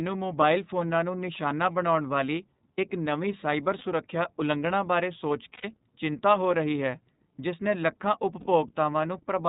mobile ਫੋਨਾਂ ਨੂੰ ਨਿਸ਼ਾਨਾ ਬਣਾਉਣ ਵਾਲੀ ਇੱਕ ਨਵੀਂ ਸਾਈਬਰ ਸੁਰੱਖਿਆ ਉਲੰਘਣਾ ਬਾਰੇ ਸੋਚ ਕੇ ਚਿੰਤਾ ਹੋ ਰਹੀ ਹੈ ਜਿਸ ਨੇ ਲੱਖਾਂ ਉਪਭੋਗਤਾਵਾਂ ਨੂੰ